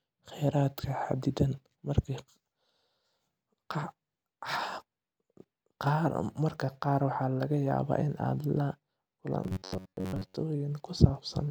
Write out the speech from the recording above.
Khayraadka Xaddidan: Mararka qaar, waxaa laga yaabaa inaad la kulanto dhibaatooyin ku saabsan